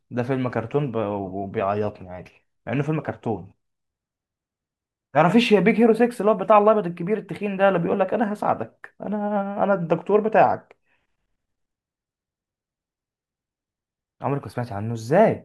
ده فيلم كرتون ب... وبيعيطني عادي مع انه فيلم كرتون تعرفيش يا بيج هيرو 6 اللي هو بتاع الابيض الكبير التخين ده اللي بيقول لك انا هساعدك انا انا الدكتور بتاعك عمرك ما سمعتي عنه ازاي